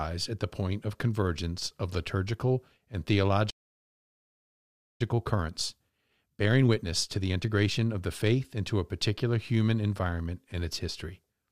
arise at the point of convergence of liturgical and theological currents, bearing witness to the integration of the faith into a particular human environment and its history.